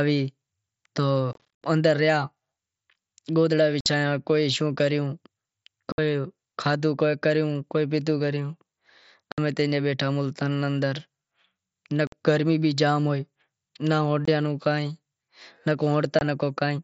شوں کریوں کوئی کھادہو کریو کوئی پودہو کیوں امیں ایئں بیٹھا ملتان نیں اندر گرمی بھی زام ہوئے، ہے